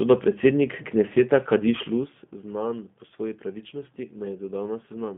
Toda predsednik kneseta Kadiš Luz, znan po svoji pravičnosti, me je dodal na seznam.